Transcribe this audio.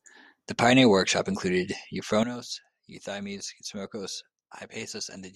The pioneer workshop included Euphronios, Euthymides, Smikros, Hypsias, and the